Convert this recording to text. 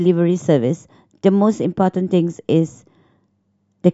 delivery service the most important things is the